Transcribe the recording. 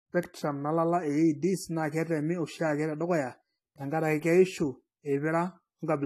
Ore espectrum nalala AEDs naa ketemi oshiake tedukuya tenkaraki keishu eipira